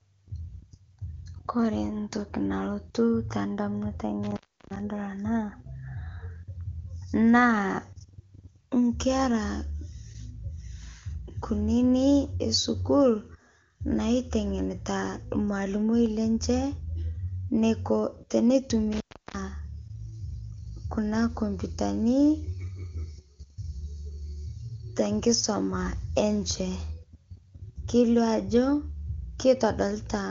Kore ntokii nalotuu ta ndamunot anien tanadol ana naa nkeera kuninii e sukuul naiteng'nita lmwalimui lenchee neikoo tene tumia kuna kompyutani te nkisoma enchee. Keileo ajoo keitodolita